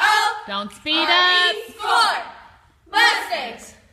Don't speed up. Score.